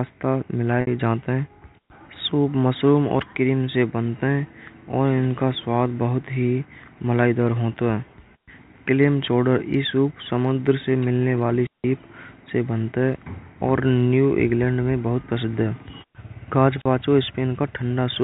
पास्ता मिलाये जाता है। सुबह मशरूम और क्रीम से बनता है। और इनका स्वाद बहुत ही मलाईदार हूँ तो क्लेम जोड़ और इस समुद्र से मिले वाली सी से बनता है। और न्यू इंग्लैंड में बहुत पसंद है। काँच पाँचों स्पिन का ठंडा